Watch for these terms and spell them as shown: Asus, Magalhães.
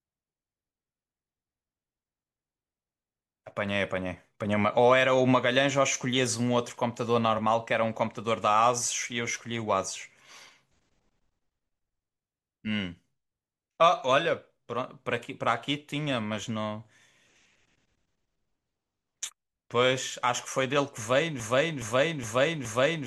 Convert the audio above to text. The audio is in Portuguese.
Apanhei, apanhei. apanhei uma... Ou era o Magalhães ou escolhias um outro computador normal que era um computador da Asus e eu escolhi o Asus. Hum. Ah, olha, pro- para aqui, para aqui tinha, mas não. Pois, acho que foi dele que veio,